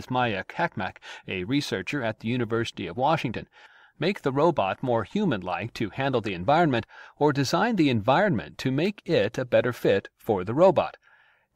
Maya Cakmak, a researcher at the University of Washington. Make the robot more human-like to handle the environment, or design the environment to make it a better fit for the robot.